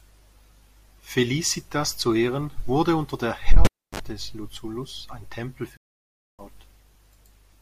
Felicitas zu Ehren wurde unter der Herrschaft des Lucullus ein Tempel für erbaut.